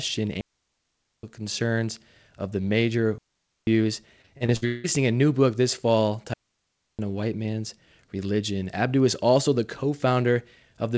Answering Concerns of the Major Worldviews, and is releasing a new book this fall Than a White Man's religion. Abdu is also the co founder of the